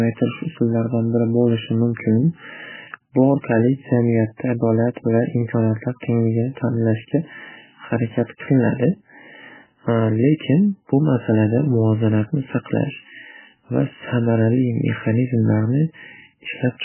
kamaytirish usullaridan biri bo'lishi mumkin. Bu orqali jamiyatda adolat va imkoniyatlar tengligini ta'minlashga harakat qilinadi. Lekin bu masalada muvozanatni saqlash va samarali mexanizmlarni ishlab